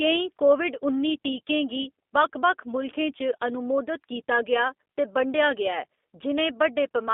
केईं कोविड उन्नी टीकें गी बक्ख बक्ख मुल्खें च अनुमोदत कीता गेआ ते बंडेआ गेआ ऐ, जि'नें बड्डे